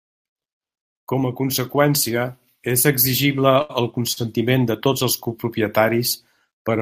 Com a conseqüència, és exigible el consentiment de tots els copropietaris per